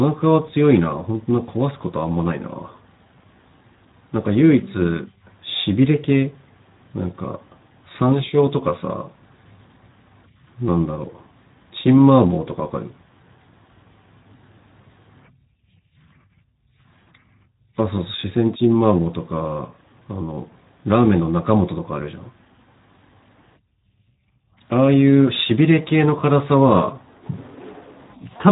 腹は強いな本当な壊すことあんまないななんか唯一しびれ系なんか山椒とかさなんだろうチンマーボーとかわかるあそうそう四川チンマーボーとかあのラーメンの中本とかあるじゃんああいうしびれ系の辛さは食